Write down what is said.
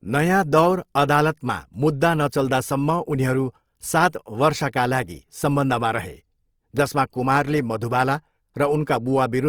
नयाँ दौर अदालतमा मुद्दा नचल्दासम्म उनीहरू सात वर्षका लागि सम्बन्धमा रहे, जसमा कुमारले मधुबाला र उनका बुबाविरुद्ध